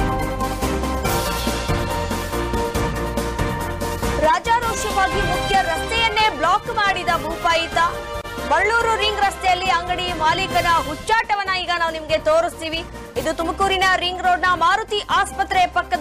ಮಾಡಿದ ಭೂಪಾಯಿತ ಬಳ್ಳೂರು ರಿಂಗ್ ರಸ್ತೆಯಲ್ಲಿ ಅಂಗಡಿ ಮಾಲೀಕನ ಹುಚ್ಚಾಟವನ್ನ ಈಗ ನಾವು ನಿಮ್ಗೆ ತೋರಿಸ್ತೀವಿ ಇದು ತುಮಕೂರಿನ ರಿಂಗ್ ರೋಡ್ ನ ಮಾರುತಿ ಆಸ್ಪತ್ರೆ